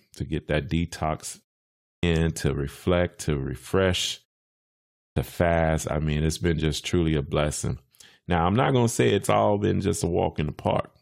to get that detox in, to reflect, to refresh, to fast. I mean, it's been just truly a blessing. Now, I'm not going to say it's all been just a walk in the park,